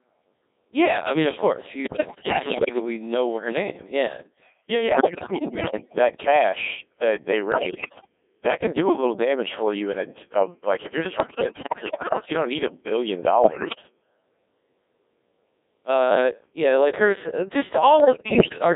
Yeah, I mean, she's, of course, you, that's yeah. the only way that we know her name. Yeah. Yeah, yeah. I just mean that that cash that they raised that can do a little damage for you in a, a like if you're just running for the Texas House, you don't need a billion dollars. Uh, like, yeah, like hers. Just all of these are